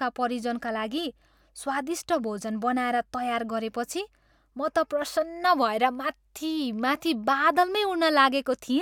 परिजनका लागि स्वादिष्ट भोजन बनाएर तयार गरेपछि म त प्रसन्न भएर माथि माथि बादलमै उड्न लागेको थिएँ